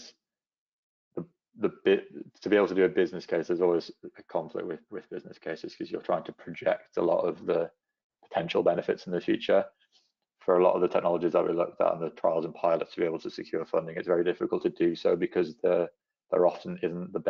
the bit to be able to do a business case there's always a conflict with with business cases because you're trying to project a lot of the potential benefits in the future for a lot of the technologies that we looked at and the trials and pilots to be able to secure funding it's very difficult to do so because the there often isn't the